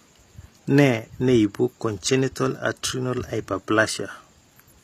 Ne ne ibu congenital adrenal hyperplasia?